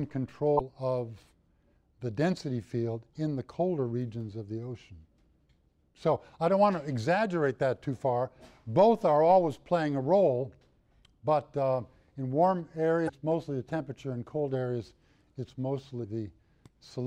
control of the density field in the colder regions of the ocean. So I don't want to exaggerate that too far. Both are always playing a role, but uh, in warm areas, it's mostly the temperature. In cold areas, it's mostly the